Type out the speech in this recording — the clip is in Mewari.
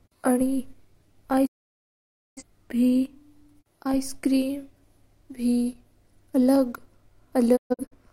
बना सका हा। दूध रा बिन बे गणी